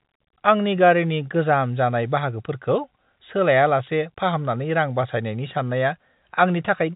आंनि गारिनि गोजाम जानाय बाहागोफोरखौ सोलायालासे फाहामनानै रां बासायनायनि सान्नाया आंनि थाखाय